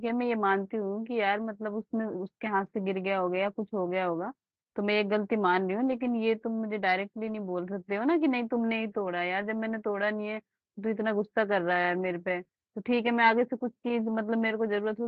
है मैं ये मानती हूँ कि यार मतलब उसमें उसके हाथ से गिर गया होगा या कुछ हो गया होगा तो मैं ये गलती मान रही हूँ लेकिन ये तुम मुझे डायरेक्टली नहीं बोल सकते हो ना कि नहीं तुमने ही तोड़ा यार जब मैंने तोड़ा नहीं है तो इतना गुस्सा कर रहा है यार मेरे पे तो ठीक है मैं आगे से कुछ चीज मतलब मेरे को जरूरत